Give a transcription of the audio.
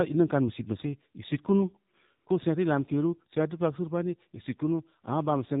siŋgbo toh ida ku’un siraa amgu paát lamke kunu amma banbu sengu